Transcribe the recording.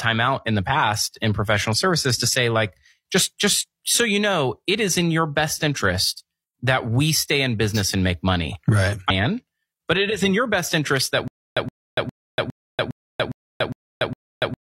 time out in the past in professional services to say like just just so you know, it is in your best interest that we stay in business and make money. Right. can, but it is in your best interest that we